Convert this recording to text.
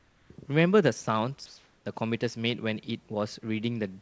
remember the sounds the computers made when it was reading the